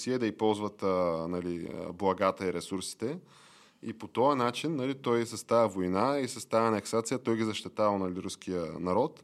Русия, да и ползват нали, благата и ресурсите. И по този начин нали, той с тази война и с тази анексация той ги защитава нали, руския народ.